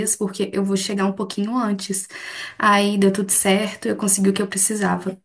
dias, porque eu vou chegar um pouquinho antes. Aí deu tudo certo, eu consegui o que eu precisava.